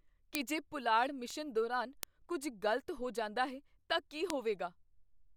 ਕੀ ਜੇ ਪੁਲਾੜ ਮਿਸ਼ਨ ਦੌਰਾਨ ਕੁੱਝ ਗਲਤ ਹੋ ਜਾਂਦਾ ਹੈ ਤਾਂ ਕੀ ਹੋਵੇਗਾ।